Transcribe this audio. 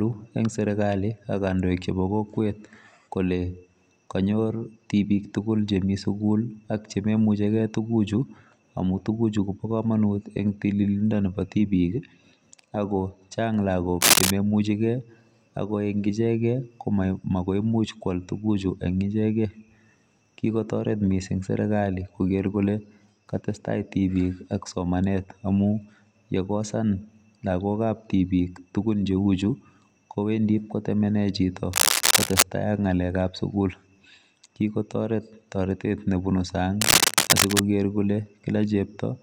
eng serikali ak kandoik chebo kokwet kole kanyor tibik tugul chemi sugul ak chememuchi gei tuguchu amu tuguchu kobakamanut eng tililindo nebo tibik akochang lagok chememuchigei akoeng ichegei komaimuch koal tuguchu eng ichegei kikotoret mising serikali koker kole katestai tibik ak somanet amu yakakosan lagokab tibik tugun cheuchu kowendi ipkotemene chito kotestai ak ngalekab sukul kikotoret toretet nebunu sang asikoker kole kila chepto